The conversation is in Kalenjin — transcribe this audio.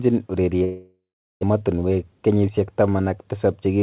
ureriet emotunwek keyisieg taman ak tisab